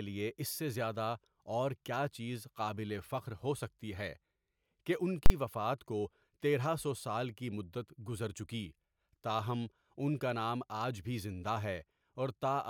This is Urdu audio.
لیے اس سے زیادہ اور کیا چیزقابل فخر ہوسکتی ہے کہ ان کی وفات کو تیرہ سو سال کی مدت گذرچکی، تاہم ان کا نام آج بھی زندہ ہے اور تا